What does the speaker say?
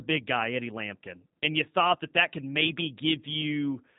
big guy, Eddie Lampkin and you thought that that could maybe give you